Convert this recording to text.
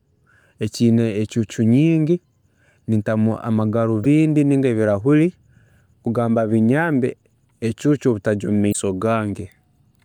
ekiine ecuucu nyingi, ninteekamu garuviindi ninga ebirahuri kugamba binyaambe ecuucu obutajya mumaiso gange.